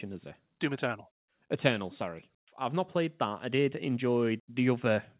Is it Doom Eternal? Eternal. Sorry, I've not played that. I did enjoy the other